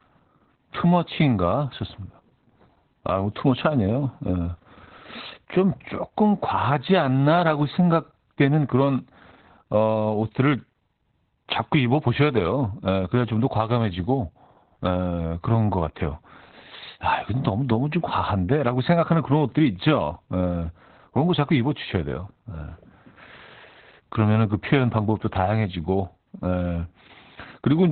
투머치인가 하셨습니다. 아, 뭐 투머치 아니에요. 네. 좀 조금 과하지 않나라고 생각되는 그런 어, 옷들을 자꾸 입어 보셔야 돼요. 예, 그래야 좀 더 과감해지고 예, 그런 것 같아요. 아, 이건 너무 너무 좀 과한데라고 생각하는 그런 옷들이 있죠. 예, 그런 거 자꾸 입어 주셔야 돼요. 예. 그러면은 그 표현 방법도 다양해지고 예. 그리고